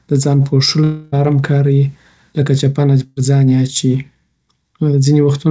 د ځان پوښلو لپاره هم کاروي، لکه چپنه پر ځان اچویی ځینې وختونه